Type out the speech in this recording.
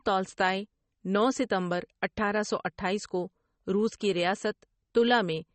Tolstoy نو ستمبر اٹھارہ سو اٹھایس کو روس کی ریاست تُلّا میں